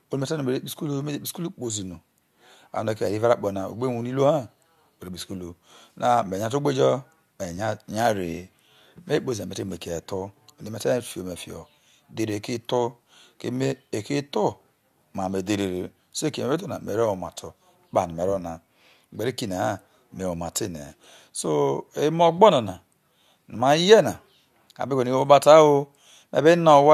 oni ta no me re kpo isukulu me kpo isukulu kpozi no, a ke eware ire ro akpo na whe gbe wune iruo ha were kpo isu kulu, wha me nya te egbe go me nya nya rehe me kpozi na me te mu o eki etha oni me te fio me fio edhere eki tho keme eki tho emamo edhere. So eki na no me be tho na me ro woma to ekpano me ro na, ogbero eki na ha me wo ma te ene he so emo ogbo na no ma ye na a be gwolo ekpare kpata who, me be ne owhai